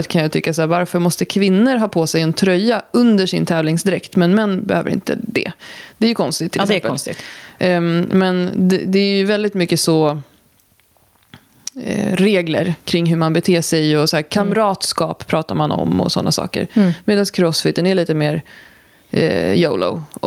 kan jag tycka så här, varför måste kvinnor ha på sig en tröja under sin tävlingsdräkt, men män behöver inte det. Det är ju konstigt till ja, exempel. Det är konstigt. Um, men det, det, är ju väldigt mycket så Eh, regler kring hur man beter sig och så här, mm. kamratskap mm. pratar man om och sådana saker. Mm. Medan crossfiten är lite mer eh, YOLO.